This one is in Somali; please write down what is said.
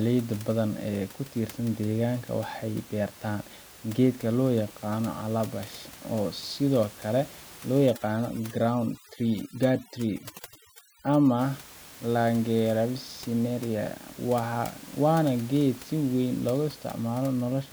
badan oo ka tirsan deegaanka waxay beertaan geedka loo yaqaan calabash oo sidoo kale loo yaqaan gourd tree ama Lagenaria siceraria, waana geed si weyn loogu isticmaalo nolosha